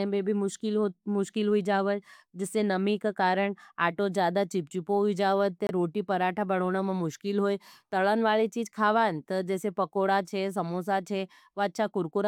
में भी मुश्किल होई जावएं। जिससे नमी का कारण आटो ज़्यादा चिपचुपो होई जावएं ते रोटी, परांठा बनोना में मुश्किल होई। तलन वाली चीज़ खावां, तो जिससे पकोड़ा छे, समोसा छे वो अच्छा कुर्कुरा